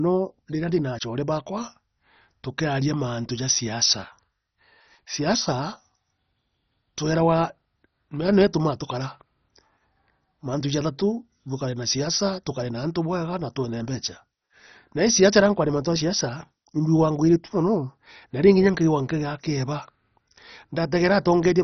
mono riria ndina achore baakwa tukiaria maantu ja siasa. Siasa, tweragwa, menya nio itumaa tukara, mantu jathatu, tukare na siasa, tukare na antu bwega na twone mbecha. Nai siasa riria nkwaria mantu a siasa, imbigagua ngwiritue mono, na ringi inya nkaigua nkigea kieba. Ndategera atongeria